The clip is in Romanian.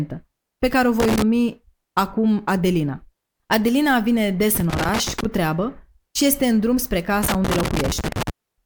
pe care o voi numi acum Adelina. Adelina vine des în oraș cu treabă și este în drum spre casa unde locuiește.